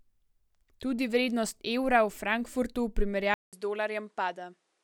Tudi vrednost evra v Frankfurtu v primerjavi z dolarjem pada.